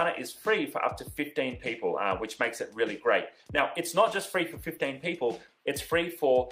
is free for up to 15 people, uh, which makes it really great. Now, it's not just free for 15 people, it's free for